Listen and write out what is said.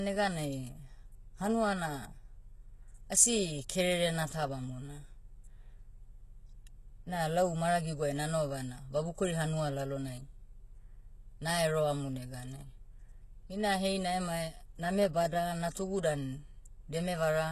neganai, hanua na, asi kererena ta bamona. Na lau maragiguai nanohova na vabukori hanua lalonai, naeroamu neganai. Ina heina emae, name bada natugu dan, deme vara,